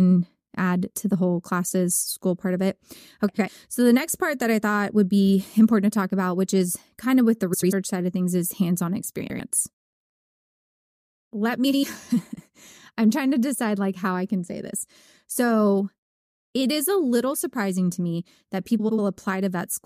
can add to the whole classes school part of it? Okay. So, the next part that I thought would be important to talk about, which is kind of with the research side of things, is hands on experience. Let me, I'm trying to decide like how I can say this. So, it is a little surprising to me that people will apply to vet